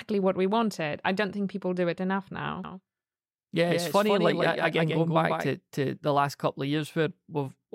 what we wanted i don't think people do it enough now yeah it's funny like again going back to to the last couple of years where we're